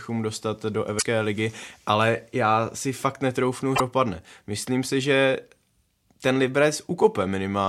dostat do Evropské ligy, ale já si fakt netroufnu dopadne. Myslím si, že ten Liberec ukope minimálně